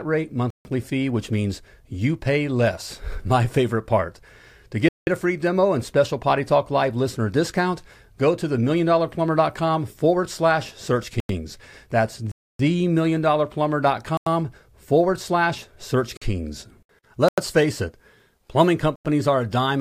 rate monthly fee, which means you pay less. My favorite part. To get a free demo and special Potty Talk Live listener discount, go to themilliondollarplumber.com forward slash search kings. That's themilliondollarplumber.com forward slash search kings. Let's face it, Plumbing companies are a dime